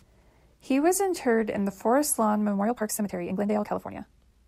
He was interred in the Forest Lawn Memorial Park Cemetery in Glendale, California.